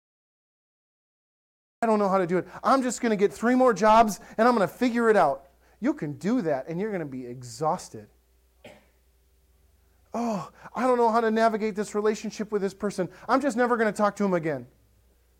don't know how to do it. I'm just going to get three more jobs and I'm going to figure it out. You can do that and you're going to be exhausted. Oh, I don't know how to navigate this relationship with this person. I'm just never going to talk to him again.